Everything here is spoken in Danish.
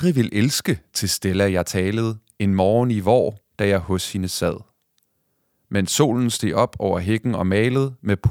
vil elske til Stella, jeg talede, en morgen i vor, da jeg hos hende sad. Men solen steg op over hækken og malede med